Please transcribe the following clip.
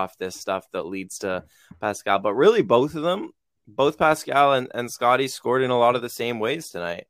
off this stuff that leads to Pascal. But really, both of them both Pascal and, and Scottie scored in a lot of the same ways tonight,